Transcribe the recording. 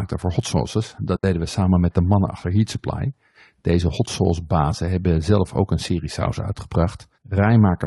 over hot sauces. Dat deden we samen met de mannen achter Heat Supply. Deze hot sauce bazen hebben zelf ook een serie sauzen uitgebracht. Rijmakers,